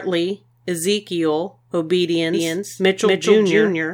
Bartley, Ezekiel, Obedience, Mitchell Jr.,